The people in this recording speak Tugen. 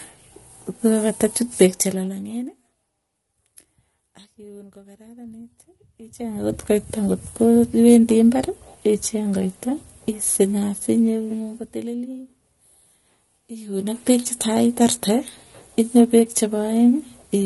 katachut peek chelalang'eni, akiun kokararaniti icheng akot koita ngotko iwendi imbbari icheng. Koita isinuy asiny eu nguung kotililit, iun ak peek chetai itarte, inyoo peek chepo aeng